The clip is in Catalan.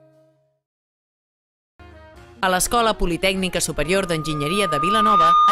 A l'Escola Politècnica Superior d'Enginyeria de Vilanova